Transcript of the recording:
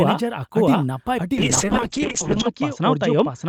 manager ᱟᱠᱚᱣᱟᱜ ᱟᱰᱤ ᱱᱟᱯᱟᱭ ᱯᱮ ᱥᱮᱨᱢᱟᱠᱤᱭᱟᱹ ᱚᱨᱡᱚ ᱯᱟᱥᱱᱟᱣ ᱛᱟᱭᱚᱢ